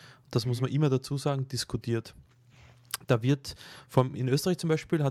das muss mhm. man immer dazu sagen, diskutiert. Da wird vom, in Österreich zum Beispiel hat